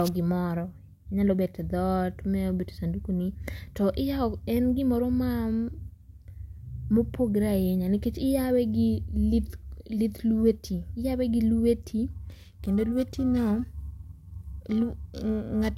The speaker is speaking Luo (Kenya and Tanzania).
gimoro, onyalo bet dhoot onyalo bet sanduku ni to en gimoro ma opogore ahinya nikech iyawe gi lith lweti, iyawe gi , kendo lweti no,